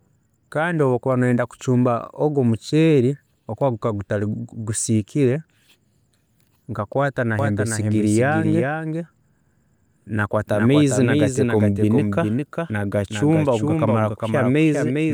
kandi obu orikuba noyenda kucumba ogu omuceeri habwokuba gukaba gutasiikire, nkakwaata nahemba esigiri yange, nakwaata amaizi nagateeka mubinika nagacumba obu gakamara kushya, nakwaata